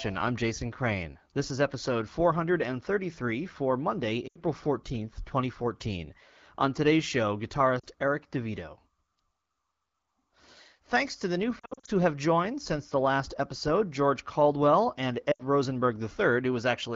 I'm Jason Crane. This is episode 433 for Monday, April 14th, 2014. On today's show, guitarist Eric DiVito. Thanks to the new folks who have joined since the last episode George Caldwell and Ed Rosenberg III, who was actually